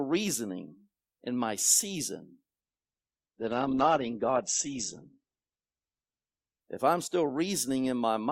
reasoning in my season, then I'm not in God's season. If I'm still reasoning in my